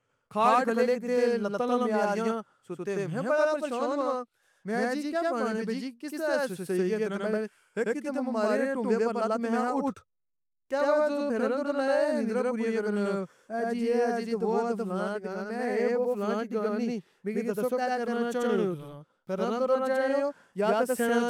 کھاڈ کھلے کتے لتان لمیاریاں سُتے۔ میں بڑا پریشان واں۔ میں اخیا جی، کہ بنانے پے جی کس طرح سوئی گئے اِتنا، اک ای دے تہ ماریاں ٹنگے پرلت، میں اخیا آٹھ۔ کہ وا تُساں کی پھرن تورن آیا یہ نیندراں پوریاں کرن آیاں۔ اے جی اے ہے جی او ہے تہ فلانہ ڈھمکاناں، میں اخیا اے وہ فلانہ ڈھمکاناں نی، مکی دسسو کہ کرنا چاہنے او تُساں، پھرنا ترنا چاہنے او یہ تے سینا